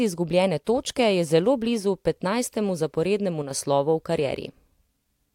izgubljene točke je zelo blizu petnajstemu zaporednemu naslovu v karieri.